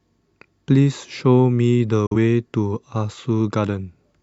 please show me the way to Ah Soo Garden